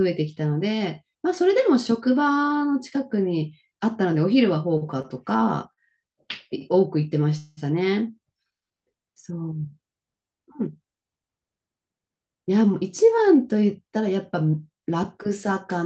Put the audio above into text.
増えてきたので、まあそれでも職場の近くにあったので、お昼はフォーカーとかい多く行ってましたね。そう。うん、いや、もう一番と言ったらやっぱ楽さか